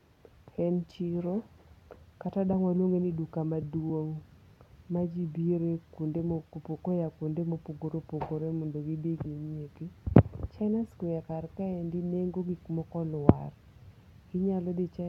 en chiro kata dang' waluonge ni duka maduong' ma ji bire kuonde koa kuonde mopogore opogore mondo gi bi gi ng'iepi. China Square kar kaendi nengo gik moko olwar. Inyalo dhi